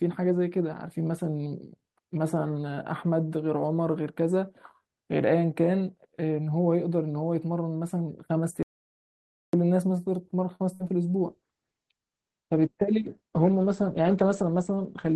حاجة زي كده عارفين مثلا مثلا احمد غير عمر غير كذا غير ايا كان آه، ان هو يقدر ان هو يتمرن مثلا خمس ايام كل الناس مثلا تقدر تتمرن خمس ايام في الاسبوع فبالتالي هم مثلا يعني انت مثلا مثلا